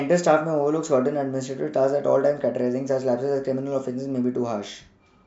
staff may overlook certain administrative tasks at times and categorising such lapses as criminal offences may be too harsh